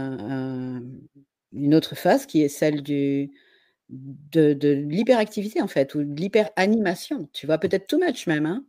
une autre phase qui est celle de, l'hyperactivité, en fait, ou de l'hyperanimation. Tu vois, peut-être too much même, hein,